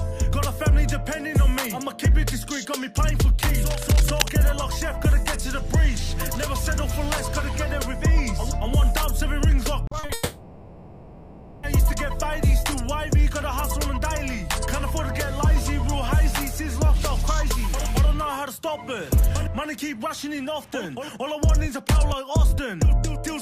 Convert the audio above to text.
Got a family depending on me. I'ma keep it discreet, got me playing for keys. So, so, so, get it lock, chef, gotta get stop it. Money keep rushing in often. All I want is a power like Austin. Deals